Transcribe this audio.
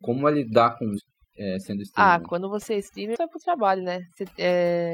como é lidar com isso? É, sendo ah, streamer? Ah, quando você é streamer vai pro trabalho, né? Você, é...